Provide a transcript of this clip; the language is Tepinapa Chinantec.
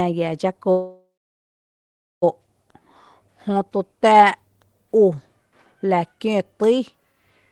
iadxákóó’ jötu t ⱥⱥ’ u la kiǿ týy